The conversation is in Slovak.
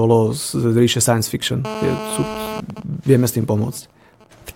bolo z, z ríše science fiction. Je, sú, vieme s tým pomôcť